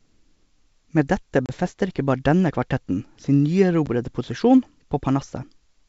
Med dette befester ikke bare denne kvartetten sin nyerobrede posisjon på parnasset.